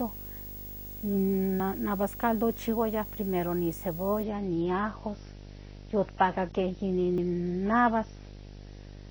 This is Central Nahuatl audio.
in aguascaldo okchihuaya primero ni cebolla ni ajo yutpakajke ni avas